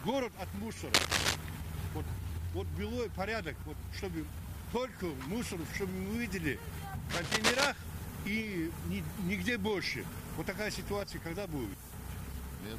город от мусора? Вот, вот белой порядок, вот чтобы только мусор, что мы увидели в контейнерах и нигде больше. Вот такая ситуация когда будет? Я